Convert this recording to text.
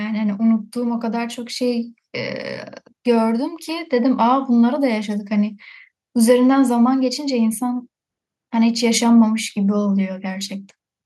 yani. Hani unuttuğum o kadar çok şey e, gördüm ki dedim aa bunları da yaşadık hani. Üzerinden zaman geçince insan hani hiç yaşanmamış gibi oluyor gerçekten.